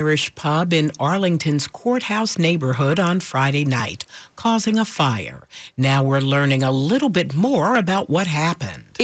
Irish pub in Arlington's Courthouse neighborhood on Friday night, causing a fire. Now we're learning a little bit more about what happened night?